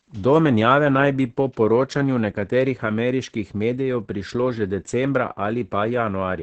Do menjave naj bi po poročanju nekaterih ameriških medijev prišlo že decembra ali pa januarja.